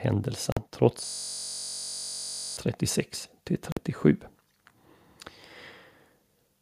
händelsen trots 36 till 37.